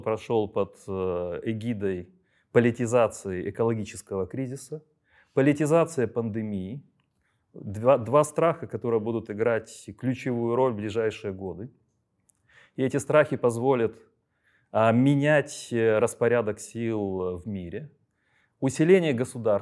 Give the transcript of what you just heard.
прошел под э, эгидой политизации экологического кризиса, политизация пандемии. Два, два страха, которые будут играть ключевую роль в ближайшие годы. И эти страхи позволят а, менять распорядок сил в мире. Усиление государств,